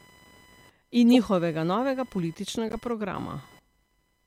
In njihovega novega političnega programa.